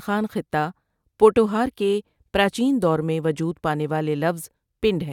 خان خطہ پوٹھوہار کے پراچین دور میں وجود پانے والے لفظ پنڈ